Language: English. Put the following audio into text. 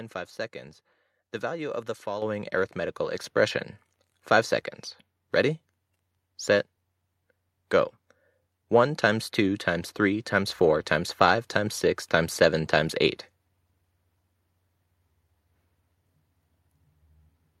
5 seconds, the value of the following arithmetical expression. 5 seconds. Ready? Set. Go. 1 times 2 times 3 times 4 times 5 times 6 times 7 times 8.